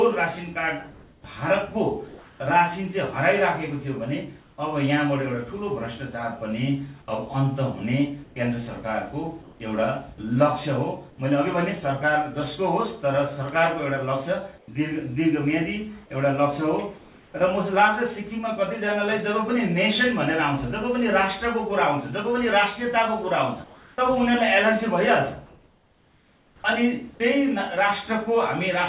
रासिन कार्ड धारकको रासिन चाहिँ हराइराखेको थियो भने अब यहाँबाट एउटा ठुलो भ्रष्टाचार पनि अब अन्त हुने केन्द्र सरकारको एउटा लक्ष्य हो मैले अघि भने सरकार जसको होस् तर सरकारको एउटा लक्ष्य दीर्घ दीर्घमेदी एउटा लक्ष्य हो र म लाग्छ सिक्किममा कतिजनालाई जब पनि नेसन भनेर आउँछ जब पनि राष्ट्रको कुरा आउँछ जब पनि राष्ट्रियताको कुरा आउँछ तब उनीहरूलाई एलर्जी भइहाल्छ अनि त्यही राष्ट्रको हामी